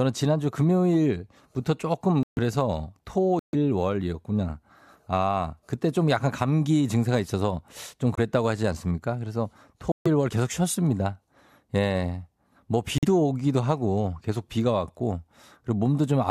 저는 지난주 금요일부터 조금 그래서 토, 일, 월이었구나. 아, 그때 좀 약간 감기 증세가 있어서 좀 그랬다고 하지 않습니까? 그래서 토, 일, 월 계속 쉬었습니다. 예. 뭐 비도 오기도 하고 계속 비가 왔고 그리고 몸도 좀